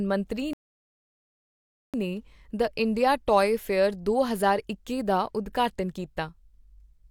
ਮੰਤਰੀ ਨੇ the India toy fair ਦੋ ਹਜ਼ਾਰ ਇੱਕੀ ਦਾ ਉਦਘਾਟਨ ਕੀਤਾ